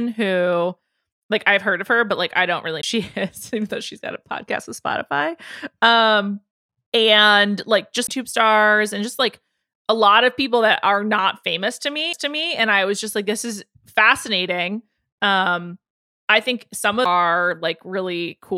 who like I've heard of her, but like I don't really she is, even though she's got a podcast with Spotify. Um, and like just YouTube stars and just like a lot of people that are not famous to me. And I was just like, this is fascinating. Um, I think some of are like really